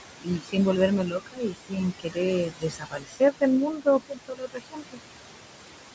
y sin volverme loca y sin querer desaparecer del mundo junto a la otra gente.